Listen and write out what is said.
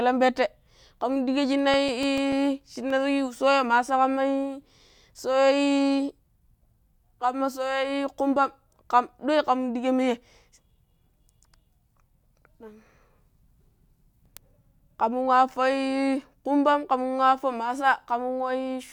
gellen pette kam nin diga shina ii shinna wa soya massa kamaiii soya. Kama soya kunbam ka duai kamnin diga minjire mamnin kamnin wa affo kumbam kamnin wa affo massa kamnin wa